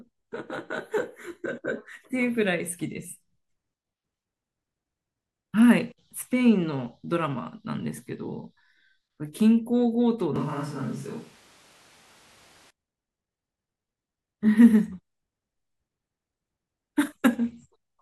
ていうくらい好きです。はい、スペインのドラマなんですけど、銀行強盗の話なんですよ。